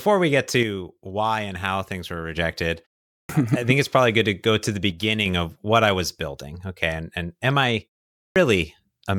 before we get to why and how things were rejected, uh, I think it's probably good to go to the beginning of what I was building. Okay. And, and am I really a